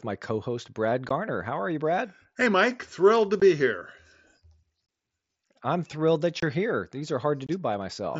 my co host, Brad Garner. How are you, Brad? Hey, Mike. Thrilled to be here. I'm thrilled that you're here. These are hard to do by myself.